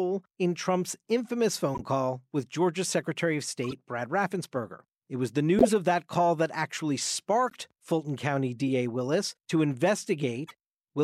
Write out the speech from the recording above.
in Trump's infamous phone call with Georgia's Secretary of State Brad Raffensperger. It was the news of that call that actually sparked Fulton County DA Willis to investigate.